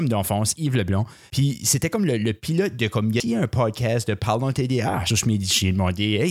d'enfance, Yves Leblanc, puis c'était comme le, pilote de comme, y a-t-il un podcast de Parlons TDH? Ah, so, je j'ai demandé, hey,